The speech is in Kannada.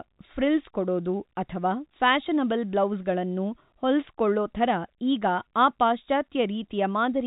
ಫ್ರಿಲ್ಸ್ ಕೊಡೋದು ಅಥವಾ ಫ್ಯಾಷನಬಲ್ ಬ್ಲೌಸ್‌ಗಳನ್ನು ಹೊಲ್ಸ್ಕೊಳ್ಳೋ ಥರ ಈಗ ಆ ಪಾಶ್ಚಾತ್ಯ ರೀತಿಯ